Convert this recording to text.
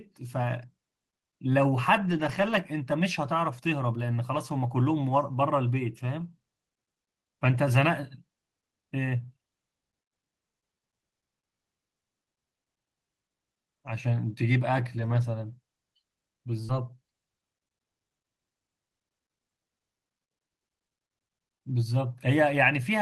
لو حد دخلك انت مش هتعرف تهرب لان خلاص هم كلهم ور- بره البيت فاهم فانت زنقت ايه عشان تجيب اكل مثلا بالظبط بالظبط هي يعني فيها